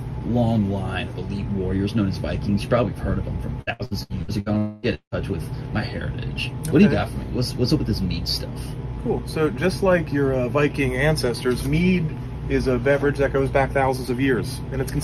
long line of elite warriors known as Vikings. You probably have heard of them from thousands of years ago. I'm get touch with my heritage. Okay. What do you got for me? What's what's up with this mead stuff? Cool. So just like your uh, Viking ancestors, mead is a beverage that goes back thousands of years, and it's